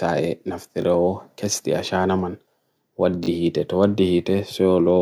saye nafthirou kesti ashaanaman waddi hiti to waddi hiti so loa